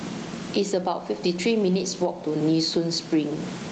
It's about fifty three minutes' Walk to Nee Soon SPRING